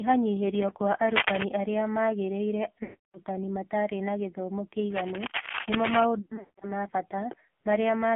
Kũnyihanyihĩrio kwa arutani arĩa magĩrĩire arutani matarĩ na gĩthomo kĩiganu nĩmo maũndũ marĩa ma bata marĩa